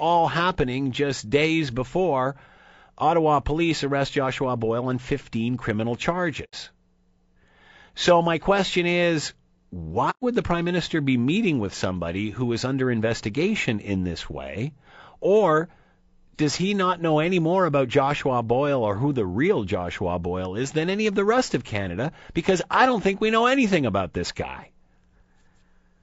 all happening just days before Ottawa police arrest Joshua Boyle on 15 criminal charges. So, my question is why would the prime minister be meeting with somebody who is under investigation in this way? Or does he not know any more about Joshua Boyle or who the real Joshua Boyle is than any of the rest of Canada? Because I don't think we know anything about this guy.